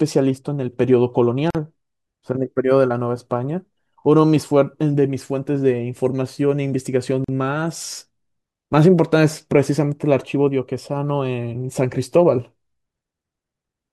especializo en el periodo colonial, o sea, en el periodo de la Nueva España. Uno de mis, fuer- de mis fuentes de información e investigación más Más importante es precisamente el archivo dioquesano en San Cristóbal.